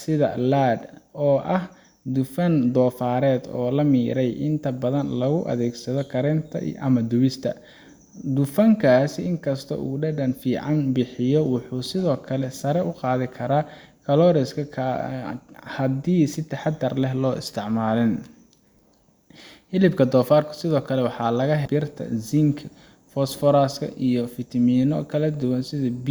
sida lard, oo ah dufan doofareed la miiray oo inta badan loogu adeegsado karinta ama dubista. Dufankaas, inkastoo uu dhadhan fiican bixiyo, wuxuu sidoo kale sare u qaadi karaa kolestaroolka haddii aan si taxadar leh loo isticmaalin. Hilibka doofarka sidoo kale waxaa laga birta, zinc, iyo fosfooraska, iyo fiitamiino ka tirsan kooxda B